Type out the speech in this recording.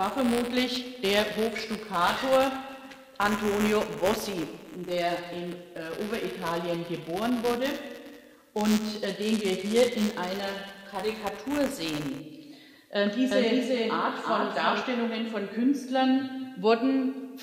war vermutlich der Hofstukator Antonio Bossi, der in äh, Oberitalien geboren wurde und äh, den wir hier in einer Karikatur sehen. Äh, diese Art von Darstellungen von Künstlern wurden